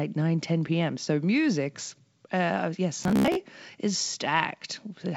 like 9, 10 p.m. So music's uh, yeah, Sunday is stacked,